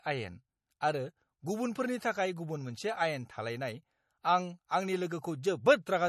आयेन आरो गुबुनफोरनि थाखाय गुबुन मोनसे आयेन थालायनाय, आं आंनि लोगोखौ जोबोद रागा